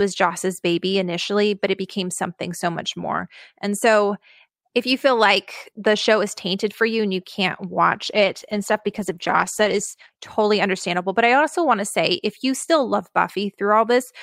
was Joss's baby initially, but it became something so much more. And so if you feel like the show is tainted for you and you can't watch it and stuff because of Joss, that is totally understandable. But I also want to say if you still love Buffy through all this,